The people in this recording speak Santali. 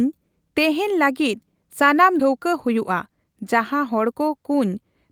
ᱛᱮᱦᱮᱧ ᱞᱟᱹᱜᱤᱫ ᱥᱟᱱᱟᱢ ᱴᱷᱟᱹᱣᱠᱟᱹ ᱦᱭᱭᱩᱜᱼᱟ ᱡᱟᱦᱟᱸ ᱦᱚᱲᱠᱚ ᱠᱩᱧ